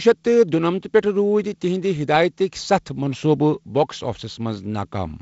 شیتھ تہٕ دُنمتہٕ پٮ۪ٹھ روٗدۍتہنٛدِ ہٮ۪دایتٕکۍ ستھ منصوٗبہٕ باکس آفسَس منٛز ناکام۔